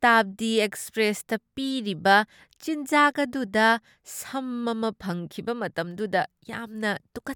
ꯁꯥꯇꯥꯕꯗꯤ ꯑꯦꯛꯁꯄ꯭ꯔꯦꯁꯇ ꯄꯤꯔꯤꯕ ꯆꯤꯟꯖꯥꯛ ꯑꯗꯨꯗ ꯁꯝ ꯑꯃ ꯐꯪꯈꯤꯕ ꯃꯇꯝꯗꯨꯗ ꯌꯥꯝꯅ